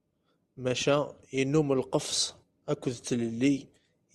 Maca yennum lqefs akked tlelli